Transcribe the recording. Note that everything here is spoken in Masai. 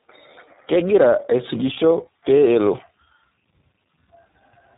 Kegira aisujisho pee elo.